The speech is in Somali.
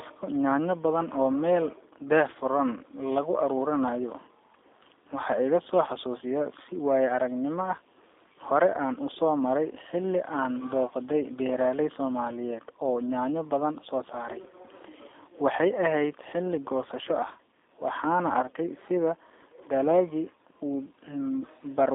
arko yaanyo badan oo meel daah furan lagu ururinayo, waxay iga soo xusuusisaa waayo-aragnimo aan hore u soo maray xilli aan booqday beeraley Soomaaliyeed oo yaanyo badan soo saaray. Waxay ahayd xilli goosasho ah, waxaana arkay sida dalaggi u